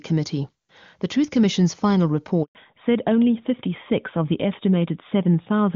Committee. The Truth Commission's final report said only 56 of the estimated 7,000